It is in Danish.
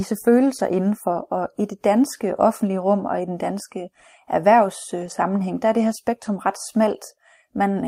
følelser indenfor, og i det danske offentlige rum og i den danske erhvervssammenhæng, der er det her spektrum ret smalt. Man